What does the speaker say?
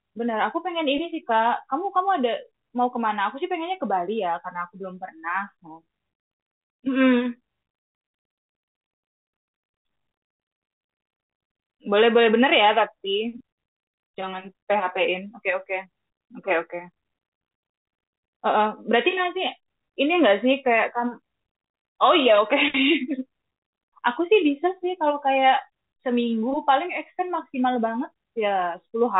benar aku pengen ini sih Kak. Kamu kamu ada mau kemana? Aku sih pengennya ke Bali ya karena aku belum pernah. Mm-mm. Boleh boleh bener ya tapi jangan PHP-in. Oke oke oke oke. Eh, eh, berarti nanti ini enggak sih kayak kamu? Oh iya oke Aku sih bisa sih kalau kayak seminggu paling extend maksimal banget ya 10